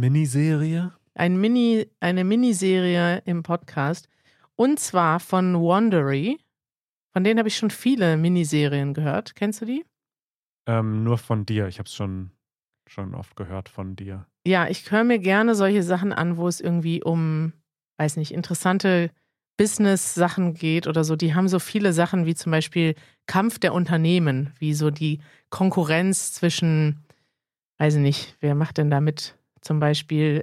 Miniserie? Ein Mini, eine Miniserie im Podcast. Und zwar von Wandery. Von denen habe ich schon viele Miniserien gehört. Kennst du die? Ähm, nur von dir. Ich habe es schon, schon oft gehört von dir. Ja, ich höre mir gerne solche Sachen an, wo es irgendwie um, weiß nicht, interessante Business-Sachen geht oder so. Die haben so viele Sachen wie zum Beispiel Kampf der Unternehmen, wie so die Konkurrenz zwischen, weiß ich nicht, wer macht denn da mit? Zum Beispiel